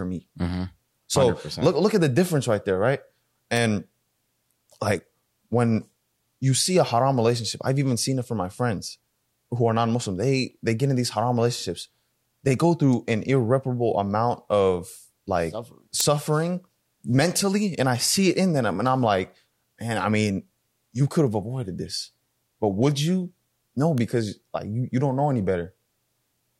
me." Mm-hmm. So look look at the difference right there, right? And like when you see a haram relationship, I've even seen it from my friends who are non-Muslim. They they get in these haram relationships. They go through an irreparable amount of like suffering, suffering mentally, and I see it in them, and I'm like, man, I mean, you could have avoided this. But would you? No, because like you, you don't know any better.